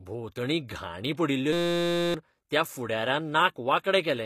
भोंवतणी घाणी पडिल्ल्यो त्या फुडाऱ्यान नाक वांकडें केलें.